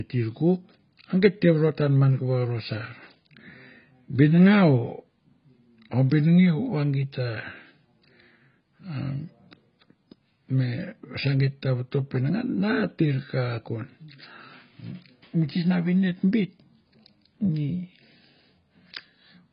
tir kouk a geit te vorotan man kovo rosar, binangau o benengeu va geit t me vasa geit ta va top venengan na tir ka kon. Mi sinavin ne bit ne